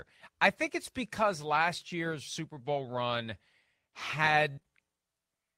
I think it's because last year's Super Bowl run had